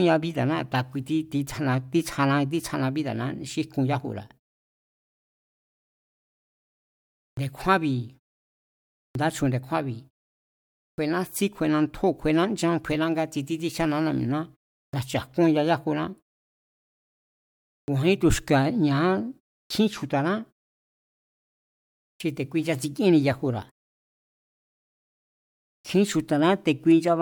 bída̱ná a̱nda kui títsjana bída̱na xí jkun yájura̱. Nde̱kjúánbi̱, ndá chun de̱kjúánbi̱, kjuená jtsí, kjuena ntjóo̱, kjuena nchán, kjuena ngátsi, títsíjchána ná'miná, nga jcha̱jkúnña yájuna, ku̱a̱jín tu̱xki̱a̱ ña̱á, nkjín chju̱ta̱ná xi te̱ ki nchatsikíénni yajura̱, nkjín chju̱ta̱na te̱kui